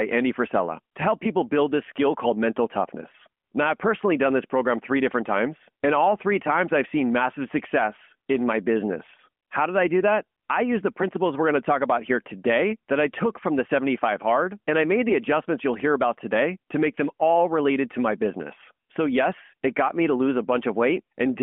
Andy Frisella to help people build this skill called mental toughness. Now, I've personally done this program three different times, and all three times I've seen massive success in my business. How did I do that? I used the principles we're going to talk about here today that I took from the 75 Hard, and I made the adjustments you'll hear about today to make them all related to my business. So, yes, it got me to lose a bunch of weight and to